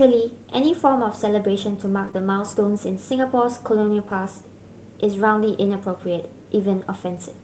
naturally any form of celebration to mark the milestones in Singapore's colonial past is roundly inappropriate even offensive